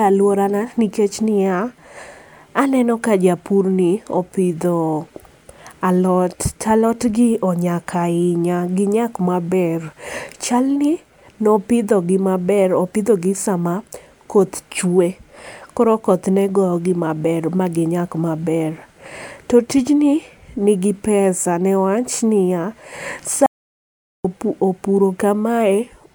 aluora nikech ni ya, aneno ka japur ni opidho alot to alot gi onyak ainya gi nyak ma ber chal ni ne opidho gi ma ber opidho gi sa ma koth chwe. Koro koth ne go gi ma ber ma gi nyak ma ber. To tijni ni gi pesa ne wach ni ya, saa opuro ka ma e